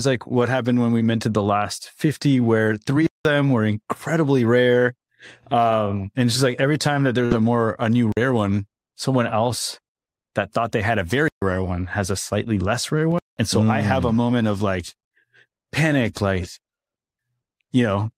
like what happened when we minted the last 50 where three them were incredibly rare um, and it's just like every time that there's a more a new rare one someone else that thought they had a very rare one has a slightly less rare one and so mm. i have a mm. moment of like panic like you know